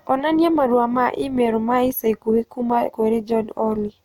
onania marũa ma i-mīrū ma ica ikuhĩ kuuma kũrĩ John Olly